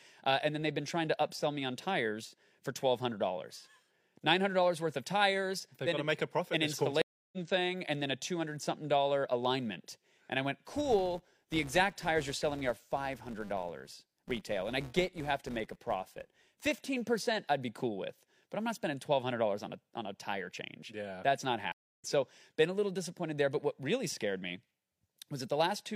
Uh, and then they've been trying to upsell me on tires for twelve hundred dollars. $900 worth of tires. They've got to make a profit. An installation quarter. thing, and then a 200 something dollar alignment. And I went, cool, the exact tires you're selling me are $500 retail. And I get you have to make a profit. 15% I'd be cool with but I'm not spending $1,200 on a, on a tire change. Yeah. That's not happening. So been a little disappointed there. But what really scared me was that the last two